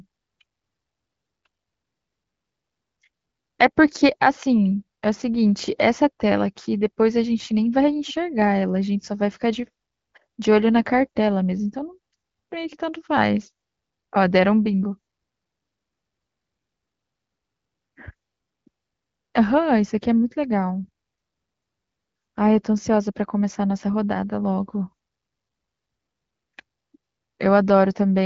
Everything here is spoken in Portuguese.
É porque, assim, é o seguinte, essa tela aqui, depois a gente nem vai enxergar ela, a gente só vai ficar de, de olho na cartela mesmo. Então, não, meio que tanto faz. Ó, deram um bingo. Aham, isso aqui é muito legal. Ai, eu tô ansiosa pra começar a nossa rodada logo. Eu adoro